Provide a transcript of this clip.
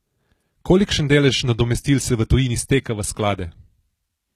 Kolikšen delež nadomestil se v tujini steka v sklade?